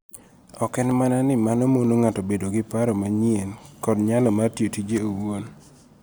Ok en mana ni mano mono ng'ato bedo gi paro manyien kod nyalo mar tiyo tije owuon